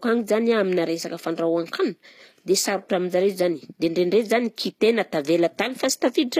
akagny zany a aminà resaka fandrahoan-kanina, dia sarotra amin'jareo zany, dia indraindray zany kitaina tavela tany fa sy tafiditra